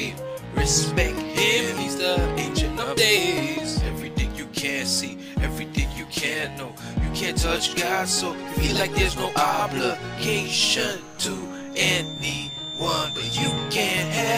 Respect him days. Everything you can't see, everything you can't know. You can't touch God, so you feel like there's no obligation to anyone. But you can't